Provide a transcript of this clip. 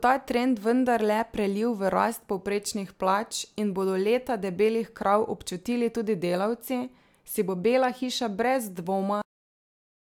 ta trend vendarle prelil v rast povprečnih plač in bodo leta debelih krav občutili tudi delavci, si bo Bela hiša brez dvoma